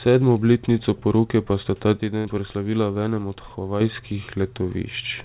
Sedmo obletnico poroke pa sta ta teden proslavila v enem od havajskih letovišč.